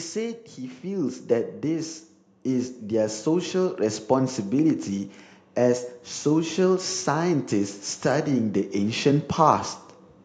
said he feels that this is their social responsibility as social scientists studying the ancient past